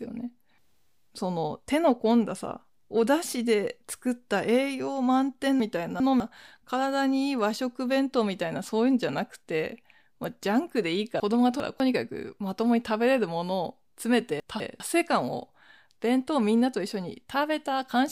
よね。その手の込んださ、お出汁で作った栄養満点のみたいな、体にいい和食弁当みたいなそういうんじゃなくて、まあ、ジャンクでいいから子供がとにかくまともに食べれるものを詰めて達成感を、弁当みんなと一緒に食べた、完